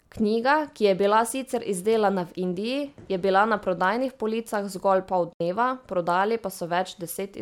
Knjiga, ki je bila sicer izdelana v Indiji, je bila na prodajnih policah zgolj pol dneva, prodali pa so več deset